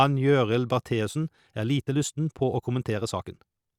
Gøril Bertheussen er lite lysten på å kommentere saken.